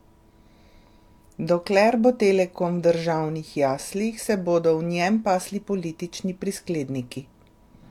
Dokler bo Telekom v državnih jaslih, se bodo v njem pasli politični priskledniki.